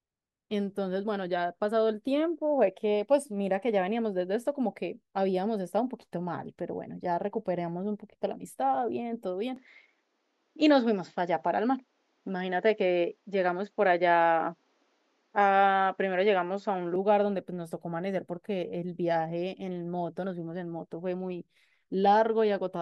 Entonces, bueno, ya pasado el tiempo, fue que, pues mira que ya veníamos desde esto, como que habíamos estado un poquito mal, pero bueno, ya recuperamos un poquito la amistad, bien, todo bien, y nos fuimos para allá, para el mar. Imagínate que llegamos por allá, a, primero llegamos a un lugar donde pues nos tocó amanecer porque el viaje en moto, nos fuimos en moto, fue muy largo y agotador.